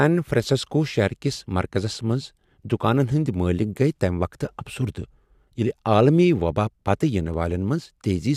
سان فرانسسکو شہر کس مرکزس منٛز دکانن ہٕنٛدۍ مٲلک گیۍ تمہٕ وقتہٕ افسردہ ییلہٕ عالمی وبا پتہٕ ینہ والین منٛز تیزی